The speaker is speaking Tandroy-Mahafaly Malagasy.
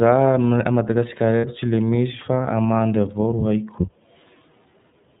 a Madagasikara eto tsy le misy fa amandy avao ro haiko.